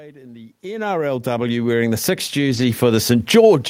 in the NRLW, wearing the sixth jersey for the St George